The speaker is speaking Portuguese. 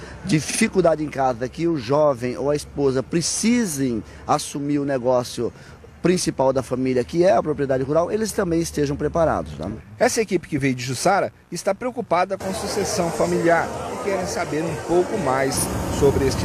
dificuldade em casa que o jovem ou a esposa precisem assumir o negócio principal da família, que é a propriedade rural, eles também estejam preparados. Tá? Essa equipe que veio de Jussara está preocupada com sucessão familiar e querem saber um pouco mais sobre este